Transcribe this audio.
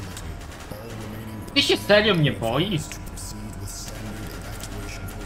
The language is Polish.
Ty się serio mnie boisz?